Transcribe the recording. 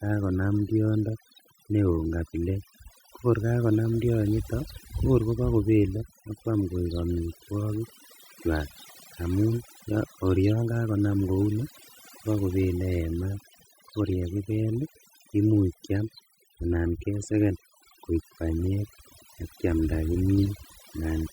kakonam tiondo neon kabilet kokor kakonam tionyito kokor kobokobele ak kwam koik omitwogik kyak amun kor yon kakonam kouni kobokobele en maat kokor yekibel ii komuch kiam anan keseken koik banyek ak kiamda kimiet anan